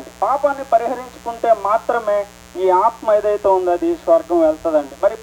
పాపాన్ని పరిహరించుకుంటే మాత్రమే ఈ ఆత్మ ఏదైతే ఉందో అది స్వర్గం వెళ్తుందండి మరి